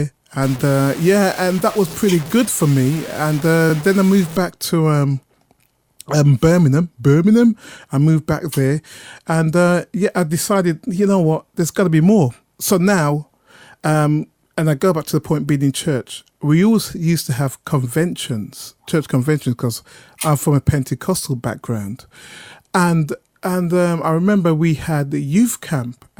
and uh, yeah, and that was pretty good for me. And uh, then I moved back to um, um, Birmingham, Birmingham. I moved back there, and uh, yeah, I decided, you know what, there's got to be more. So now, um, and I go back to the point being in church. We always used to have conventions, church conventions, because I'm from a Pentecostal background, and and um, I remember we had the youth camp,